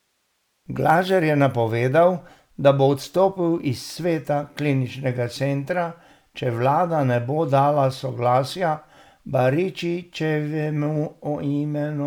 Glažar je napovedal, da bo odstopil iz sveta kliničnega centra, če vlada ne bo dala soglasja k Baričičevemu